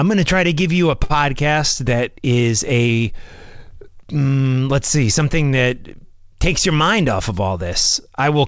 I'm going to try to give you a podcast that is a, mm, let's see, something that takes your mind off of all this. I will